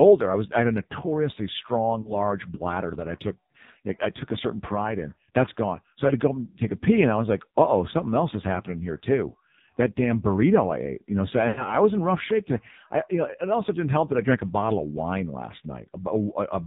older, I was, I had a notoriously strong, large bladder that I took, I took a certain pride in. That's gone. So I had to go take a pee and I was like, oh, something else is happening here too that damn burrito I ate, you know. So and was in rough shape today. I, you know, it also didn't help that I drank a bottle of wine last night. A, a, a